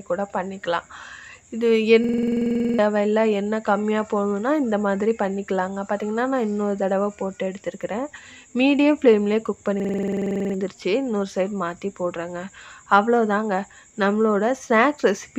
கூட பண்ணிக்கலாம் இது என்ன தேவையில்லை என்ன கம்மியாக போகணுன்னா இந்த மாதிரி பண்ணிக்கலாங்க பார்த்திங்கன்னா நான் இன்னொரு தடவை போட்டு எடுத்துருக்கிறேன் மீடியம் ஃப்ளேம்லேயே குக் பண்ணிக்கலாம் வெந்துருச்சு இன்னொரு சைடு மாற்றி போடுறேங்க அவ்வளோதாங்க நம்மளோட ஸ்நாக்ஸ் ரெசிபி